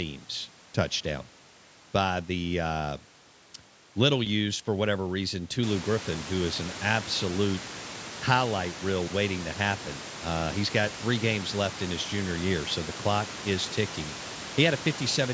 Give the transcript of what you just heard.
teams touchdown by the uh, Little used for whatever reason Tulu Griffin, who is an absolute highlight reel waiting to happen. Uh, he's got three games left in his junior year, so the clock is ticking. He had a 57